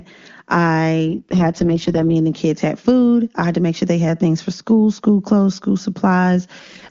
I had to make sure that me and the kids had food. I had to make sure they had things for school, school clothes, school supplies,